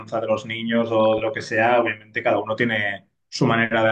de los niños o de lo que sea, obviamente cada uno tiene su manera de